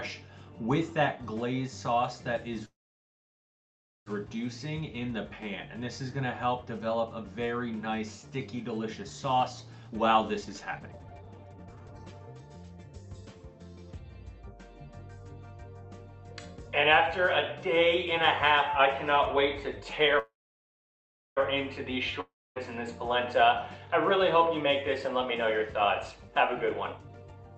with that glaze sauce that is reducing in the pan. And this is gonna help develop a very nice, sticky, delicious sauce while this is happening. And after a day and a half, I cannot wait to tear into these short ribs and this polenta. I really hope you make this and let me know your thoughts. Have a good one.